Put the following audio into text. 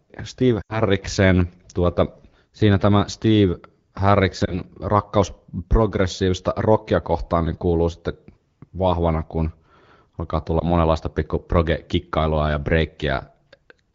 Steve Harriksen, tuota, siinä tämä Steve Harriksen rakkaus progressiivista rockia kohtaan niin kuuluu sitten vahvana, kun alkaa tulla monenlaista pikku proge-kikkailua ja breikkiä